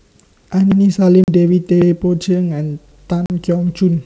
Aini Salim David Tay Poey Cher and Tan Keong Choon